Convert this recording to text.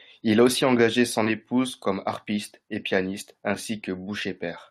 Il a aussi engagé son épouse comme harpiste et pianiste ainsi que Boucher père.